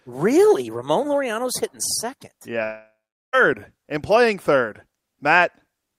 Really, Ramon Laureano's hitting second. Yeah, third and playing third, Matt